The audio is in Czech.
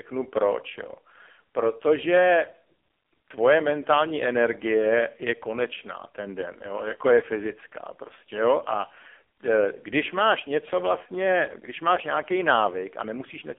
Řeknu proč. Jo. Protože tvoje mentální energie je konečná ten den, jo, jako je fyzická prostě, jo, a Eh, když máš něco vlastně, když máš nějaký návyk a nemusíš nad